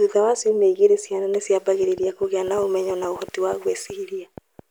Thutha wa ciumia igĩrĩciana nĩ ciambĩrĩragia kũgĩa na ũmenyo na ũhoti wa gwĩciria.